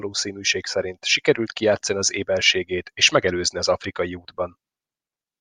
valószínűség szerint sikerült kijátszani az éberségét és megelőzni az afrikai útban.